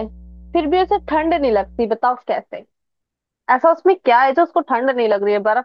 फिर भी उसे ठंड नहीं लगती बताओ कैसे ऐसा उसमें क्या है जो उसको ठंड नहीं लग रही है बर्फ